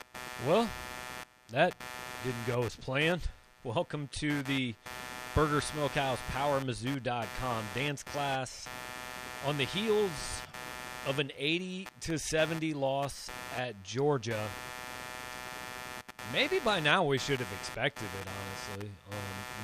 Well, that didn't go as planned. Welcome to the Burger Smokehouse PowerMizzou.com dance class on the heels of an 80 to 70 loss at Georgia. Maybe by now we should have expected it, honestly. Um,